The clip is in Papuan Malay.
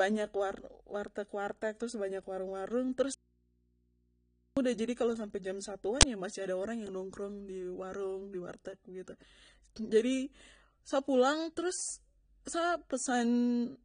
banyak warteg warteg trus banyak warung warung trus muda jadi kalo sampe jam satuan yah masih ada orang yang nongkrong di warung di warteg begitu jadi sa pulang trus sa pesan